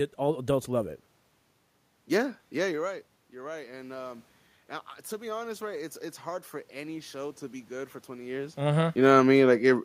all adults love it. Yeah, yeah, you're right, you're right, and um. Now, to be honest, right, it's it's hard for any show to be good for twenty years. Mm-hmm. You know what I mean? Like, it,